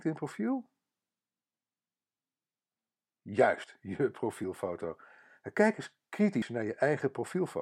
LinkedIn-profiel? Juist, je profielfoto. kijk eens kritisch naar je eigen profielfoto.